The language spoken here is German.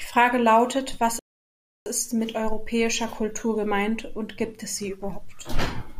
Frage lautet, was ist mit europäischer Kultur gemeint, und gibt es sie überhaupt.